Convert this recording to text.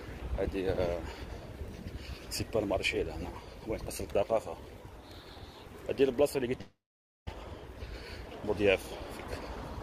هادي آه، سوبر مارشي هنا وين قصر الثقافة هادي البلاصة اللي قلت مضياف